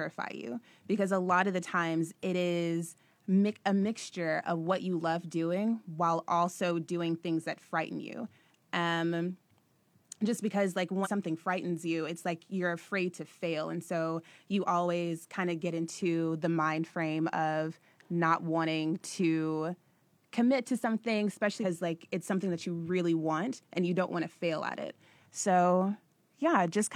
you because a lot of the times it is mi- a mixture of what you love doing while also doing things that frighten you um, just because like once something frightens you it's like you're afraid to fail and so you always kind of get into the mind frame of not wanting to commit to something, especially because like it's something that you really want and you don't want to fail at it. So, yeah, just